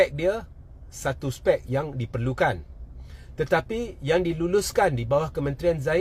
dia satu spek yang diperlukan tetapi yang diluluskan di bawah Kementerian Zaid